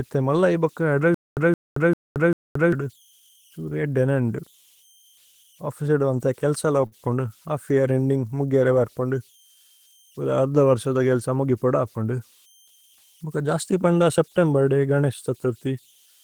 ഇഥേ മല്ല ഇബോക്ക। അദുല്ത് ഛ്ഹുര് ഏദ്ദേ। നന്ദു ഓഫ്ഫിചേദു അന്ഥേ കേല്സലു അപ്പുന്ദു ഹല്ഫ് യേഅര്। ഏന്ദിന്ഗ് മുഗ്ഗേരേ വര്പുന്ദു പുര അര്ധ വര്സദു ഗേല്സ। മുഗി പോദ അപ്പുന്ദു ഭുക്ക ജസ്തി പന്ദു സേപ്തേമ്ബേര്ദേ। ഗനേശ് ഛ്ഹതുര്ഥി